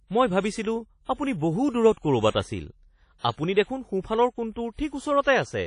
মই ভাবিছিলোঁ আপুনি বহু দূৰত ক'ৰবাত আছিল। আপুনি দেখোন সোঁফালৰ কোণটোৰ ঠিক ওচৰতে আছে (স্থানীয়